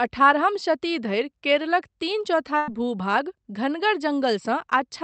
अठारहम शती धरि केरलक तीन चौथाई भू भाग घनगर जंगलसँ